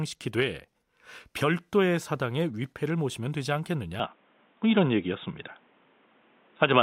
격상시키되 별도의 사당에 위패를 모시면 되지 않겠느냐 뭐 이런 얘기였습니다. 하지만